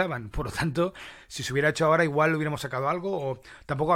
Por lo tanto, si se hubiera hecho ahora, igual hubiéramos sacado algo. O tampoco